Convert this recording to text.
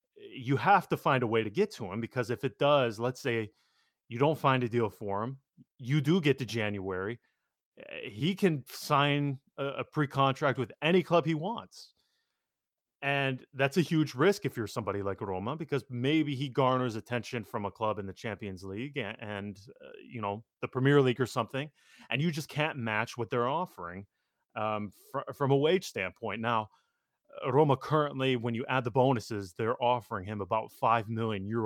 eh, you have to find a way to get to him because if it does, let's say you don't find a deal for him, you do get to January, eh, he can sign a, a pre contract with any club he wants. And that's a huge risk if you're somebody like Roma, because maybe he garners attention from a club in the Champions League and, and uh, you know the Premier League or something, and you just can't match what they're offering um, fr- from a wage standpoint. Now, uh, Roma currently, when you add the bonuses, they're offering him about five million euros